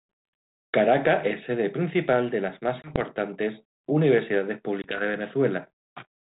Caracas es sede principal de las más importantes universidades públicas de Venezuela.